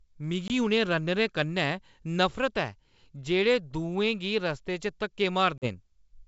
मिगी उ'नें रन्नरें कन्नै नफरत ऐ जेह्ड़े दुएं गी रस्ते च धक्के मारदे न।